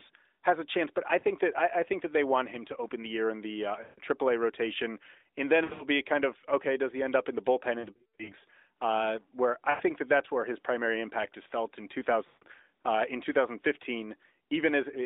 has a chance. But I think that I, I think that they want him to open the year in the uh, in AAA rotation, and then it'll be kind of okay. Does he end up in the bullpen in the big leagues? Uh, where I think that that's where his primary impact is felt in 2000 uh, in 2015 even as eh,